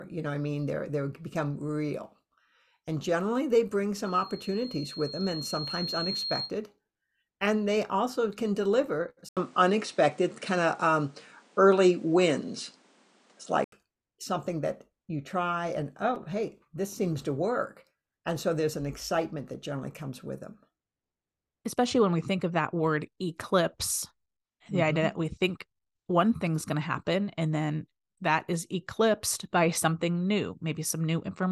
you know i mean they're they become real and generally they bring some opportunities with them and sometimes unexpected and they also can deliver some unexpected kind of um, early wins it's like something that you try and oh hey this seems to work and so there's an excitement that generally comes with them especially when we think of that word eclipse, mm-hmm. the idea mm-hmm. that we think one thing's going to happen and then that is eclipsed by something new, maybe some new